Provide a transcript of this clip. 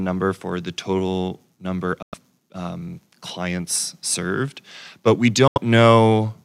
number for the total number of um, clients served. But we don't know